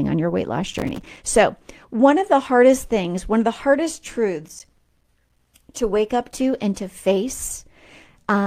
on your weight loss journey. So, one of the hardest things, one of the hardest truths to wake up to and to face